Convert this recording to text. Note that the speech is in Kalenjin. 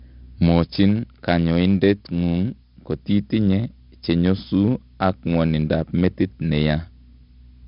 Mwochin kanyoindetngung' kotitinye chenyosu ak ng'wonindab metit neyaa